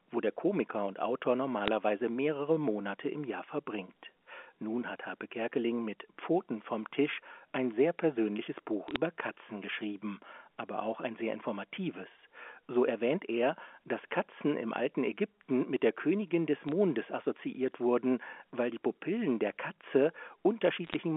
wo der Komiker und Autor normalerweise mehrere Monate im Jahr verbringt. Nun hat Harpe Kerkeling mit Pfoten vom Tisch ein sehr persönliches Buch über Katzen geschrieben, aber auch ein sehr informatives. So erwähnt er, dass Katzen im alten Ägypten mit der Königin des Mondes assoziiert wurden, weil die Pupillen der Katze unterschiedlichen